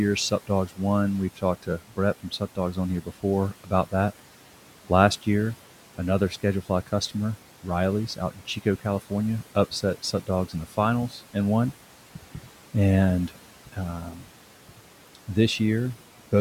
years, Sup Dogs won. We've talked to Brett from Sup Dogs on here before about that. Last year, Another Schedule Fly customer, Riley's, out in Chico, California, upset Sup Dogs in the finals and won. And um, this year, both